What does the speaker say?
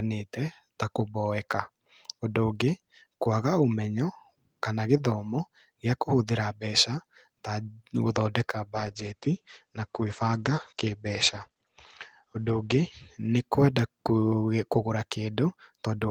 matiganĩte, takũmboeka. Ũndũ ũngĩ, kwaga ũmenyo, kana gĩthomo, gĩa kũhũthĩra mbeca, takwaga mbanjeti, na gũĩbanga kĩmbeca. Ũndũ ũngĩ nĩkwenda kũgũra kĩndũ, tondũ